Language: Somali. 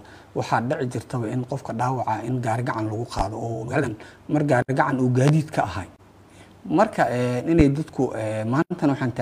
waxaa dhici jirtaba in qofka dhaawaca in gaari gacan lagu qaado oo mar gaarigacan uu gaadiid ka ahay marka inay dadku maantana waxaan